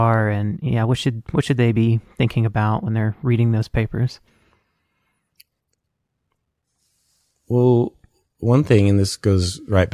are and yeah what should what should they be thinking about when they're reading those papers well one thing and this goes right